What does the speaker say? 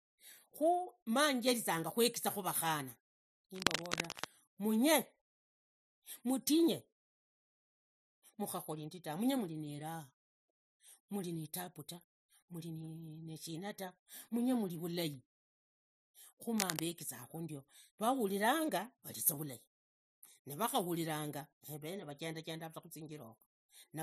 khu manjerizanga khuegizakhu vakhana nimbavoreraa munyee mutinye, mukhakhari ndi tawe, munyee muvivahaa, murinitabu ta, murina shina tu munye muri valai, kha maambae khizakha ndio nwahuriranga vari za vulai nivakhahulilanga vune vajenda jendaza khuzinjirayokho,